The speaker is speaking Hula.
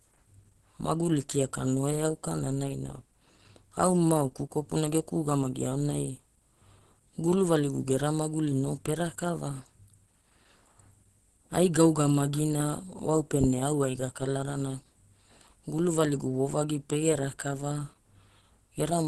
maguli kiaka no eaukana naina. Au maauku kopuna geku ugamagi aonai guluvaligu gera maguli no pe rakava. Ai gaugamagina waupene au ai gakalarana. Guluvaligu voovagi pege rakava. Gera